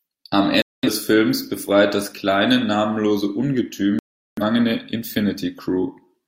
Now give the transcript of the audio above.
Am Ende des Films befreit das kleine, namenlose Ungetüm gefangene Infinity-Crew.